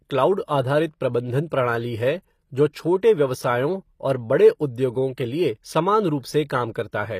Cloud आधारित प्रबंधन प्रणाली है जो छोटे व्यवसायों और बड़े उद्योगों के लिए समान रूप से काम करता है।